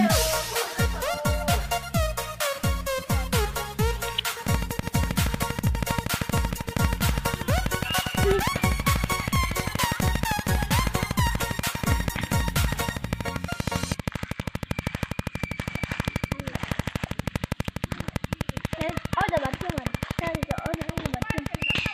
Oh, the bathroom. one. oh, the bathroom.